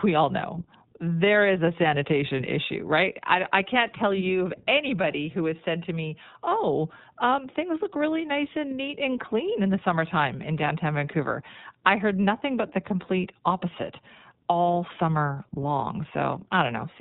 we all know there is a sanitation issue, right? I, I can't tell you of anybody who has said to me, oh, um, things look really nice and neat and clean in the summertime in downtown Vancouver. I heard nothing but the complete opposite all summer long. So I don't know.